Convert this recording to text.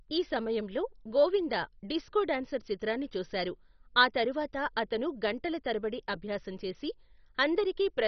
ఈ సమయంలో, Govinda disco dancer చిత్రాన్ని చూశారు, ఆ తరువాత అతను గంటల తరబడి అభ్యాసం చేసి, అందరికి